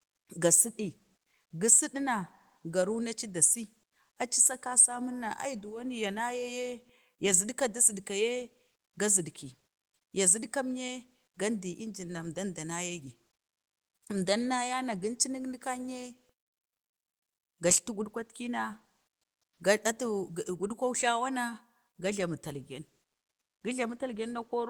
gabii, ki zirtuna gabko, kozirtina ga ziɗi na ga runaci dee si, aci sa kasamin na ai duwu ya naya yu ya zəuka da zidka ye ga zidki, ya zədkam yee gamdi engin na əmdam da nayee gin ci ni nəknikan ye, gajlti gudkwan ki na ga, atu, gudkwau jlawana ga jlami talgen, gujlamin talgel na koro,